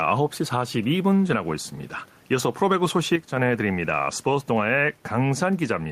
9시 42분 지나고 있습니다. 이어서 프로배구 소식 전해드립니다. 스포츠 동아의 강산 기자입니다.